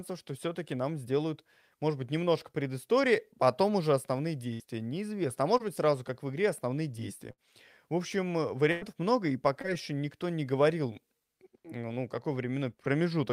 что все-таки нам сделают, может быть, немножко предыстории, а потом уже основные действия. Неизвестно, а может быть сразу, как в игре, основные действия. В общем, э, вариантов много, и пока еще никто не говорил, ну, какой временной промежуток